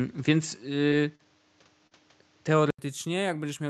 Więc teoretycznie, jak będziesz miał